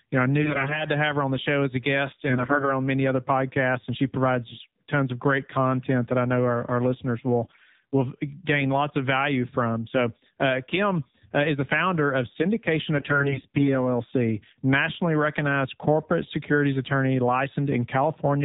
know, I knew that I had to have her on the show as a guest, and I've heard her on many other podcasts, and she provides tons of great content that I know our, our listeners will will gain lots of value from. So, uh, Kim uh, is a founder of Syndication Attorneys PLLC, nationally recognized corporate securities attorney licensed in California